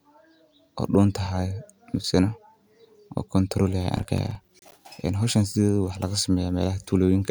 danka jecelka waxa laga sameeya